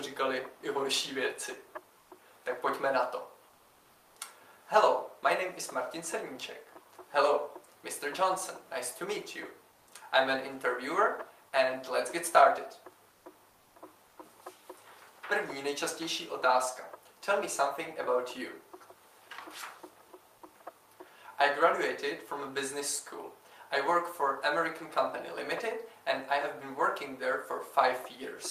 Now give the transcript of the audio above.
říkali i horší věci. Tak pojďme na to. Hello, my name is Martin Serníček. Hello, Mr. Johnson, nice to meet you. I'm an interviewer and let's get started. První nejčastější otázka. Tell me something about you. I graduated from a business school. I work for American Company Limited and I have been working there for five years.